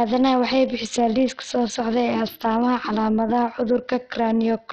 Aadanaah waxay bixisaa liiska soo socda ee astamaha iyo calaamadaha cudurka